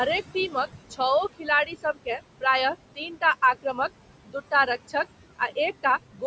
हरेक टीमक छओ खिलाड़ीसबकेँ प्रायः तीनटा आक्रमक, दूटा रक्षक आ एकटा